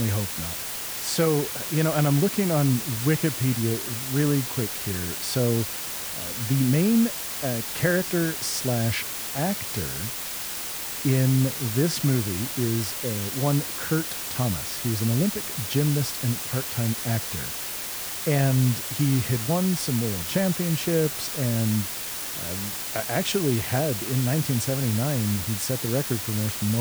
hope not. So, uh, you know, and I'm looking on Wikipedia really quick here. So, uh, the main uh, character slash actor in this movie is uh, one Kurt Thomas. He was an Olympic gymnast and part time actor and he had won some world championships and uh, actually had in 1979 he'd set the record for most